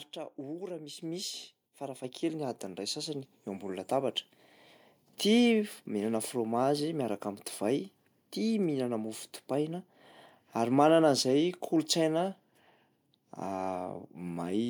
ora misimisy, farafahakeliny adiny iray sasany eo ambony latabatra. Tia f- mihinanana frômazy miaraka am'divay, tia mihinanana mofo dipaina ary manana an'zay kolotsaina mahay